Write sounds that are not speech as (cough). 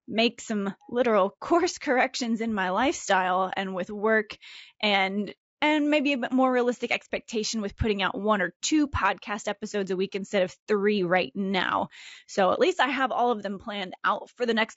make some literal (laughs) course corrections in my lifestyle and with work and and maybe a bit more realistic expectation with putting out one or two podcast episodes a week instead of three right now. So at least I have all of them planned out for the next